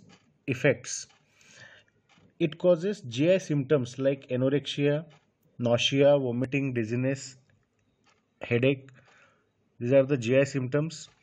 effects it causes GI symptoms like anorexia, nausea, vomiting, dizziness, headache. These are the GI symptoms.